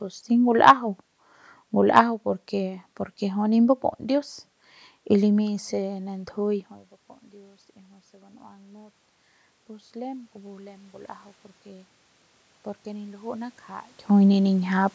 pus si ngul'ajau, ngul'jau por ke, por ke jui nip baku'uts dios y limiñ se ne ndujuiñ jui baku'uts dios y jui se bun'uang mut pus lem kupu lem ngul'ajau por ke, por ke ni luju'u nakjaik jui ne niñja